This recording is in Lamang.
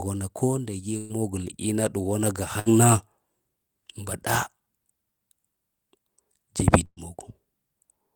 ɗughwana ko ndage mogul ina ɗughwana gahaŋ na. n mbaɗa jebi da moga